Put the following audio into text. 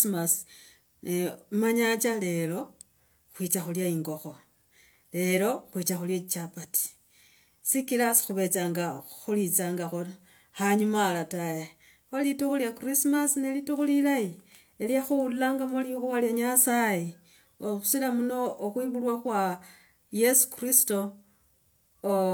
krismas, ee manya cha lero, kwicha khulia ingokho, lero khwicha khulia chichapati, sikiraa sikhuvetsanga khulitsangakho anyuma alya tahe. Kho litukhu lya krismas, nelitikhu lilahi, lyakhuulangamo likhuva lya nyasaye, okhusira muno okhwivulwa khwa yesu kristo,